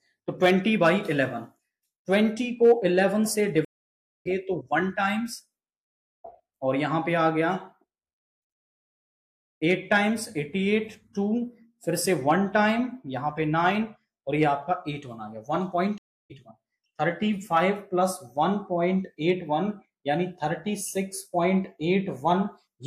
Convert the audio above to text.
तो twenty by eleven twenty को eleven से डिवाइड तो वन टाइम्स और यहां पे आ गया eight times eighty eight two फिर से वन टाइम यहाँ पे नाइन और ये आपका एट वन आ गया one point eight one thirty five plus one point eight one यानी thirty six point eight one